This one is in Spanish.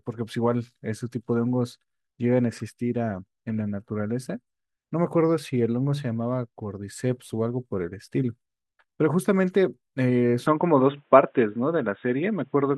porque pues igual ese tipo de hongos llegan a existir a- en la naturaleza. No me acuerdo si el hongo se llamaba Cordyceps o algo por el estilo, pero justamente eh, son como dos partes, ¿no? De la serie. Me acuerdo